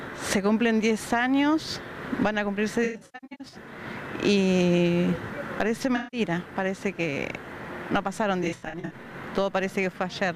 se cumplen 10 años, van a cumplirse 10 años y parece mentira, parece que no pasaron 10 años, todo parece que fue ayer.